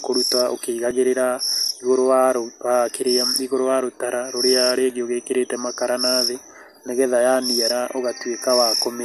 ũkũruta ũkĩigagĩrĩra igũrũ wa rũtara rũrĩa ũgĩkĩrĩte makara nathĩ nĩgetha yaniara ũgatuĩka wa